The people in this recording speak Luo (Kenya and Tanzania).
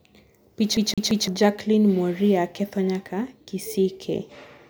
picha Jacklyne Mworia ketho nyaka kisike